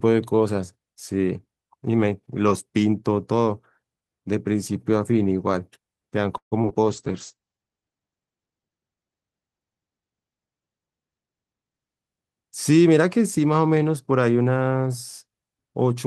de cosas, sí, y me los pinto todo, de principio a fin igual, quedan como pósters. Sí, mira que sí, más o menos por ahí unas ocho